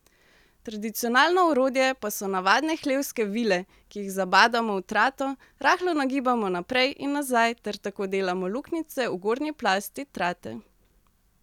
Tradicionalno orodje pa so navadne hlevske vile, ki jih zabadamo v trato, rahlo nagibamo naprej in nazaj ter tako delamo luknjice v gornji plasti trate.